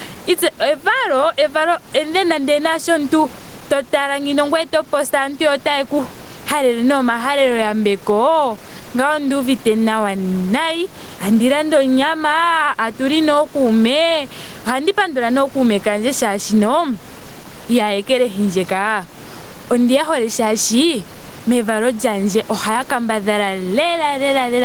its- evalo. evalo. and then ndee naasho omuntu to tala ngino ngweyo oto post yo aantu otaya ku halelele nee omahalelo yambeko. ngawo onduuvite nawa nayi. tandi landa onyama. tatuli nookuume. Ohandi pandula nee ookuume kandje molwaashoka ihaya ekelehindje kaa. Ondiya hole molwaashoka mevalo lyandje ohaya kambadhala lela lela lela